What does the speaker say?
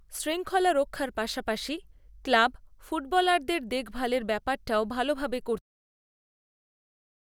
শৃংখলা রক্ষার পাশাপাশি ক্লাব ফুটবলারদের দেখভালের ব্যাপারটাওভালভাবে করতে চায়